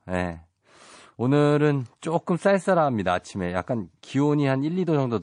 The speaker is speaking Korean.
네. 예. 오늘은 조금 쌀쌀합니다. 아침에 약간 기온이 한 1, 2도 정도